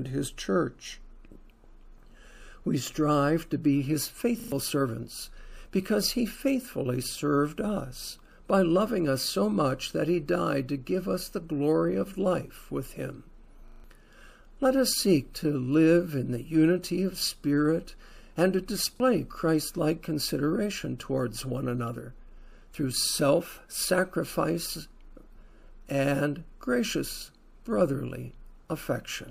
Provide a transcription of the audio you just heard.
His church. We strive to be His faithful servants because He faithfully served us by loving us so much that He died to give us the glory of life with Him. Let us seek to live in the unity of spirit and to display Christ-like consideration towards one another through self-sacrifice and gracious brotherly affection.